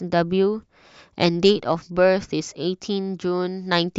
W and date of birth is eighteen June nineteen